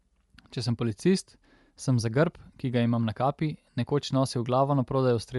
Če sem policist, sem za grb, ki ga imam na kapi, nekoč nosil glavo na prodaj v